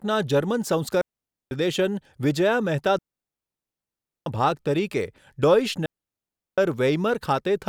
German સંસ્કરણનું નિર્દેશન વિજયા મહેતા ભાગ તરીકે ડોઇશ વેઇમર ખાતે